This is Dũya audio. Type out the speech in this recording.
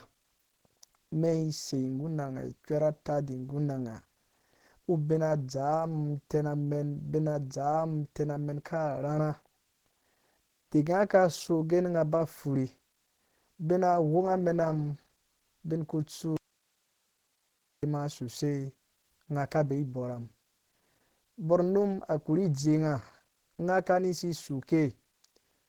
men sei guna ngha kwɛra tai guna ngha ubina dzaam tanamen bina dzaa mum tanamen ka rhũrhũ dake ngha so gee ngheba furi bina ghwongha menam bin ku tsu bema sosai ngha ka beyi biran boi anum korhi jee ngha ngha kani siso